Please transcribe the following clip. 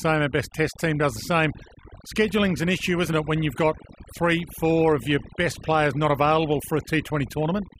same. Our best test team does the same. Scheduling's an issue, isn't it, when you've got three, four of your best players not available for a T20 tournament?